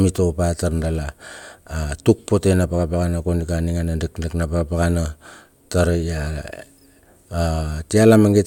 tami topa tar dala tuk pote na pakapakana kondika ninga na dekdek na pakapakana tar. atia lamangit